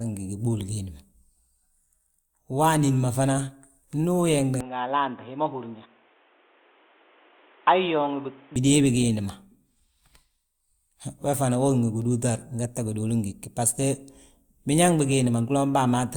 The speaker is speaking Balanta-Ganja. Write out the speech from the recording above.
ngi giɓuul giindi ma. Wa anín ma fana, ndu uyeeŋde nga alaante hi ma húrin yaa yooŋ bidée bigiindi ma. We we fana we gí ngi gidútar ngette giduulu gi gi. Bbasgo biñaŋ bigiindi ma golm bàa maa